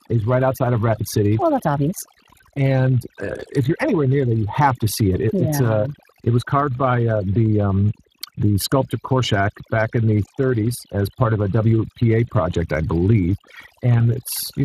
Is right outside of Rapid City. Well, that's obvious and uh, if you're anywhere near there, you have to see it. it yeah. It's uh, it was carved by uh, the um, the sculptor Korczak back in the 30s as part of a WPA project, I believe. And it's you've